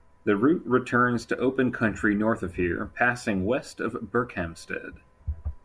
The route returns to open country north of here, passing west of Berkhamsted.